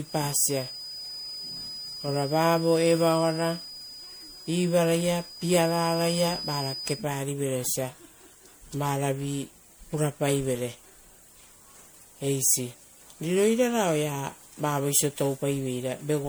ora vavo evaoara ivaraia, piararaia vara kekeparivere osia varavi purapaivere, eisi. Rirorara oea vavoisio toupaiveira